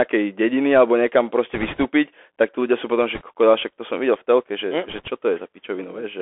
nejakej dediny alebo niekam proste vystúpiť, tak tí ľudia sú potom, že kokoda, však to som videl v telke, že, mm. že čo to je za pičovinu, vieš,